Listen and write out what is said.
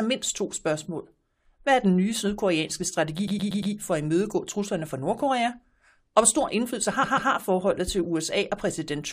mindst to spørgsmål. Hvad er den nye sydkoreanske strategi for at imødegå truslerne fra Nordkorea? Og hvor stor indflydelse har forholdet til USA og præsident